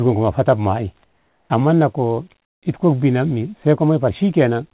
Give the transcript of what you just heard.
zugonko hata bu ma. e amma na ko itko binan sai ko moyi s shikenan